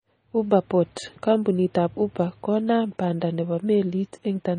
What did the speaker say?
Uber Boat:Kampunit ab Uber konamn panda nebo melit eng